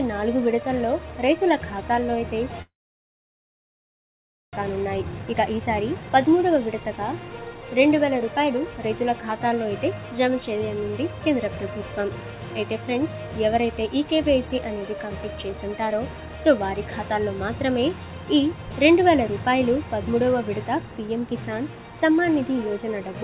నాలుగు విడతల్లో రైతుల ఖాతాల్లో అయితే కానున్నాయి ఇక ఈసారి పదమూడవ విడతగా రెండు వేల రూపాయలు రైతుల ఖాతాల్లో అయితే జమ చేయనుంది కేంద్ర ప్రభుత్వం అయితే ఫ్రెండ్స్ ఎవరైతే ఈ కేవైసీ అనేది కంప్లీట్ ఉంటారో సో వారి ఖాతాల్లో మాత్రమే ఈ రెండు వేల రూపాయలు పదమూడవ విడత పిఎం కిసాన్ సమ్మాన్ నిధి యోజన డబ్బులు